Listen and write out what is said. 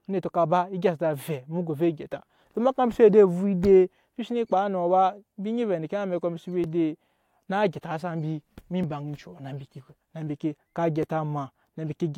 onetɔ ka ba egya ni sa vɛ mu go vɛ gyeta eŋke tɔ ema kuma sen we ed'evup edei mbi nyi vɛ mbi xsene kpa enɔ ba embi vɛ endeke em'amɛkɔ embi e we edei á naa gyetasa mbi em'ebaŋ eŋan oncuɔ aŋa bi otepɔ na mbi ke ka gyeta maa na mbi ke